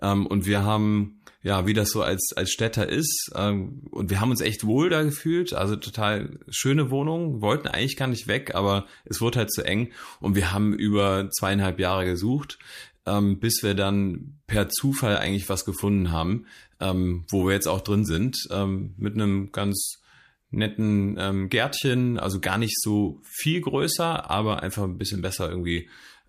Ähm, und wir haben ja, wie das so als, als Städter ist. Ähm, und wir haben uns echt wohl da gefühlt. Also total schöne Wohnung. Wollten eigentlich gar nicht weg, aber es wurde halt zu eng. Und wir haben über zweieinhalb Jahre gesucht, ähm, bis wir dann per Zufall eigentlich was gefunden haben, ähm, wo wir jetzt auch drin sind, ähm, mit einem ganz netten ähm, Gärtchen, also gar nicht so viel größer, aber einfach ein bisschen besser irgendwie